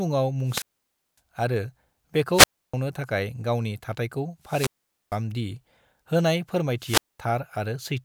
मुंआव आरो बेखौ फोसावनो थाखाय गावनि थाथायखौ खालाम दि होनाय फोरमायथिया थार आरो सैथो।